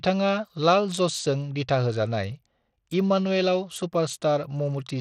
बिथाङा लाल ज'सजों दिथाहोजानाय इम्मानुएलआव सुपरस्टार ममूटीजों